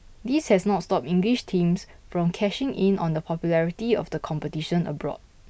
this has not stopped English teams from cashing in on the popularity of the competition abroad